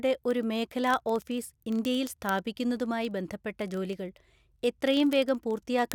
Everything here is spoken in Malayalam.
ഒരു മേഖലാ ഓഫീസ് ഇന്ത്യയില്‍ സ്ഥാപിക്കുന്നതുമായി ബന്ധപ്പെട്ട ജോലികള്‍ എത്രയും വേഗം പൂർത്തിയാക്കണമെന്ന്